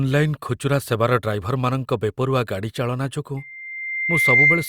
online ଖୁଚୁରା ସେବାର ଡ୍ରାଇଭରମାନଙ୍କ ବେପରୁଆ ଗାଡ଼ିଚାଳନା ଯୋଗୁଁ ମୁଁ ସବୁବେଳେ